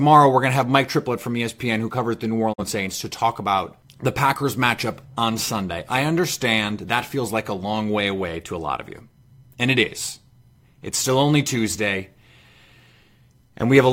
tomorrow we're going to have Mike Triplett from ESPN, who covers the New Orleans Saints, to talk about the Packers matchup on Sunday. I understand that feels like a long way away to a lot of you. And it is. It's still only Tuesday. And we have a